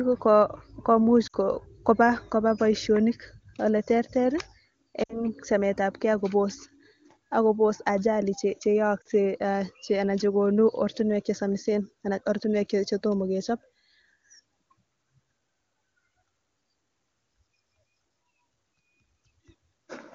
komuch Koba Baishonik ole terter chamet ab gei akobos Ajali cheyakse en anan chekonu oratinwek chesamisen anan ko oratinwek chetoma kechob